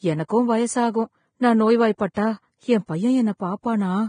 எனக்கும் வயசாகும், நான் நோய்வாய்பட்டா என் பையன் என்ன பாப்பானா?